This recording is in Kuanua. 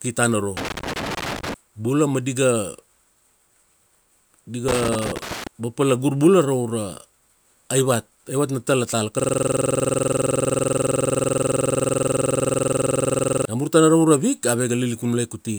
ki tana aro. Bula ma diga, diga vapalagur bula ra ura, aivat. Aivat na talatala, kalamana Namur tana ra ura week, avega lilikun mulai uti